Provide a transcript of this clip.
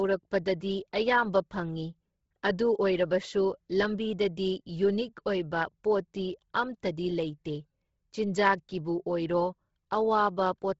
ꯌꯧꯔꯛꯄꯗꯗꯤ ꯑꯌꯥꯝꯕ ꯐꯪꯢ, ꯑꯗꯨ ꯑꯣꯏꯔꯕꯁꯨ ꯂꯝꯕꯤꯗꯗꯤ ꯌꯨꯅꯤꯛ ꯑꯣꯏꯕ ꯄꯣꯠꯇꯤ ꯑꯝꯇꯗꯤ ꯂꯩꯇꯦ, ꯆꯤꯟꯖꯥꯛꯀꯤꯕꯨ ꯑꯣꯏꯔꯣ ꯑꯋꯥꯕ